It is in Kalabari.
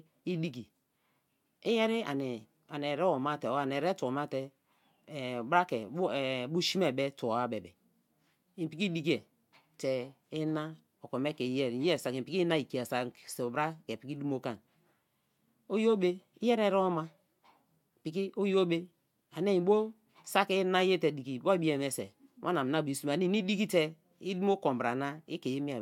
i diki. i ere ani eremate or ani ere tuo ma te bu shei mai be tuo-a bebe en piki dikie te ina o kan me ke ye. en ye saki ep piki en na ikiaso bra ke piki dumo kun-a. oyio be. iyeri ere-oma piki oyio be. ani eni bo saki ere na yete diki waribie miense wania mina-bo i sme ani en ine i diki te i dumo kon bra na. ike ye miei